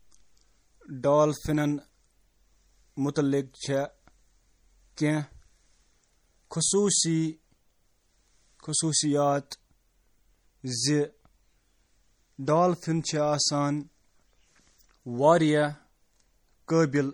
Dolphin چھِ سمندری تھنہٕ دار جانور یِم ہوہَس منٛز شاہ چھِ نِوان تہٕ زِنٛدٕ جوان چھِ زٮ۪وان۔